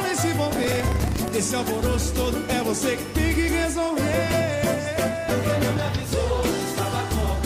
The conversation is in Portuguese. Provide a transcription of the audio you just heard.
nem se envolver. Esse alvoroço todo é você que tem que resolver.